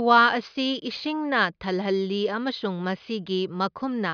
ꯀꯔꯋꯥ ꯑꯁꯤ ꯏꯁꯤꯡꯅ ꯊꯜꯍꯜꯂꯤ ꯑꯃꯁꯨꯡ ꯃꯁꯤꯒꯤ ꯃꯈꯨꯝꯅ